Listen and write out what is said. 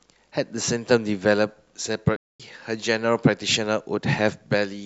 had the symptom developed separately her general practitioner would have barely